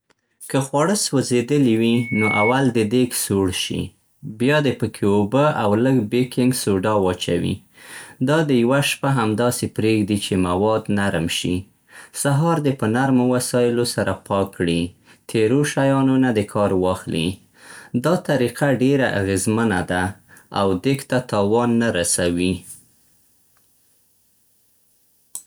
که خواړه سوځېدلي وي، نو اول دې دېګ سوړ شي. بیا دې پکې اوبه او لږ بیکینګ سوډا واچوي. دا دې يوه شپه همداسې پرېږدي، چې مواد نرم شي. سهار دې په نرمو وسایلو سره پاک کړي، تیرو شیانو نه دې کار اخلي. دا طریقه ډېره اغېزمنه ده او دېګ ته تاوان نه رسوي.